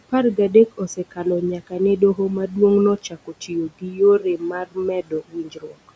apar gadek osekalo nyaka ne doho maduong' no chako tiyo gi yore marmedo winjruok. .